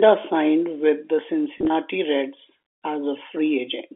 signed with the Cincinnati Reds as a free agent.